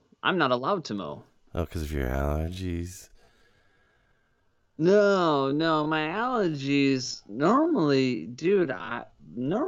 I'm not allowed to mow. Oh, because of your allergies? No, no, my allergies normally, dude, I normally